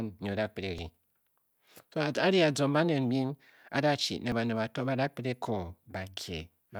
kan nyi oda kped e-rdyi so ara ri azong baned mbin a da chi ne baned bato ba da kped a ko bakie ba